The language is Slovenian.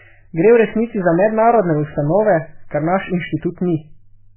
Gre v resnici za mednarodne ustanove, kar naš inštitut ni.